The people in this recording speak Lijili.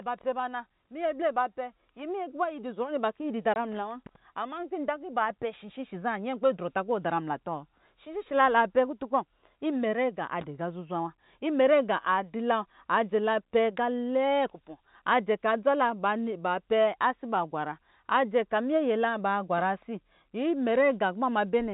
ba pɛbana minyɛ blɛ ba pɛ yimmyɛ kɔ yi dɔ zɔrɔ nɛ ba ta kɔ inyi dɔ dara mla wa ama nkɔ ba pɛ shishishi za nyɛ kpɛ takɔ ba daramla tɔ shishishi la la pɛ kutukɔ imɛrɛ aga adu aga zuzwa wa imɛrɛ aga a dula ajɛ la pɛ aga lɛɛ ku pɔ ajɛ ka adza la asi ba agwara ajɛ ka minyɛyɛ la ba gwa ra asi inɛrɛ aga kɔ ba ma bɛ nɛ